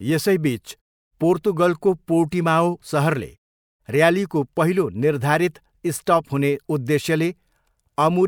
यसैबिच, पोर्तुगलको पोर्टिमाओ सहरले र्यालीको पहिलो निर्धारित स्टप हुने उद्देश्यले